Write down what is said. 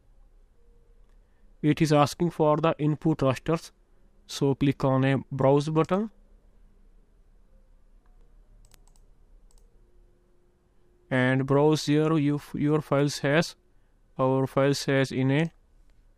it is asking for the input rasters so click on a browse button and browse here you, your files has our files has in a